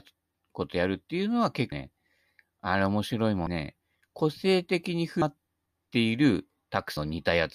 つことやるっていうのは結ね、あれ面白いもね、個性的に振舞っているたくさの似たやつ